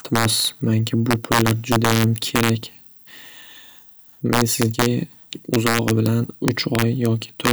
iltimos bu pullar manga judayam kerak men sizga uzog'i bilan uch yoki